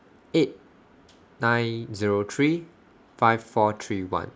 eight nine Zero three five four three one